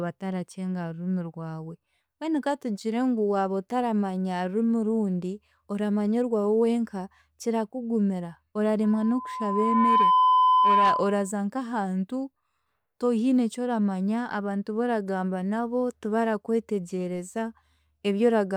batarakyenga rurimi rwawe, kandi katugire ngu waaba otaramanya rurimi orundi oramanya orwawe wenka, kirakugumira, oraremwa n'okushaba emere, ora- oraza nk'ahantu toine kyoramanya, abantu boragamba nabo tibarakwetegyereza, ebyoragamba